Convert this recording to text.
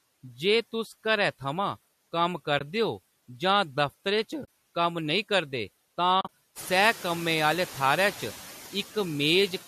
जे तुस घरै थमां कम्म करदे ओ जां दफ्तरै च कम्म नेईं करदे, तां सैह्-कम्मै आह्‌ले थाह्‌‌‌रै च इक मेज